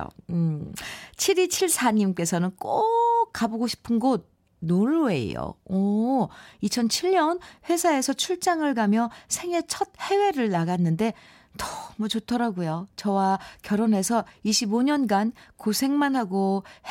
음. 7274님께서는 꼭 가보고 싶은 곳, 노르웨이요. 오, 2007년 회사에서 출장을 가며 생애 첫 해외를 나갔는데 너무 좋더라고요. 저와 결혼해서 25년간 고생만 하고